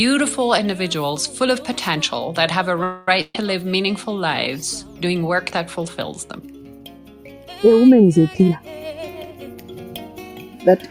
beautiful individuals full of potential that have a right to live meaningful lives, doing work that fulfills them. A woman is a pillar. That